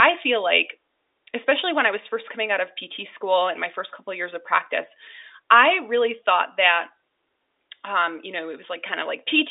I feel like, especially when I was first coming out of PT school and my first couple of years of practice, I really thought that um, you know, it was like kind of like PT